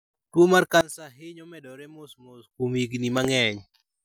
Tuo mar kansa hinyo medore mos mos kuom higini mang'eny.